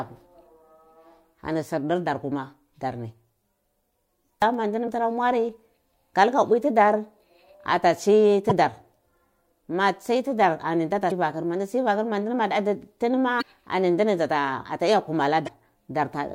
ntaku ani sir dur dar kumo dar ni ama ma dunam dara muari kaluka mpui dudar ataci dudar ma tci dudar ndata sivi akari ma sivi atar anindini ata yati kum aladar